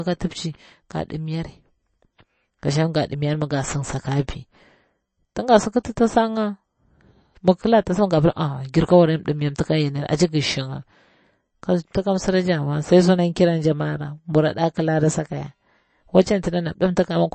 ka timpci ga ɗimnyari, kanshang ga ɗimnarma ga sin sakabi, tin gasi kiti tasanga, mi gi kila tasani ga pila ai jirka wari an dimnya mtika nyini ashe gi shinga. ka mtika msira ja amma sai suna kiranija mara. mbura ɗa kilarasakaya waci anti dana dim mtika amma